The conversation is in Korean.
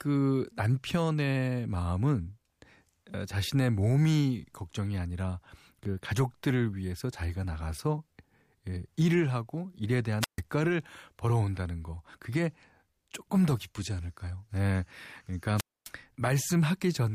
그 남편의 마음은 어, 자신의 몸이 걱정이 아니라 그 가족들을 위해서 자기가 나가서 예, 일을 하고 일에 대한 대가를 벌어온다는 거 그게 조금 더 기쁘지 않을까요? 예. 그러니까 말씀하기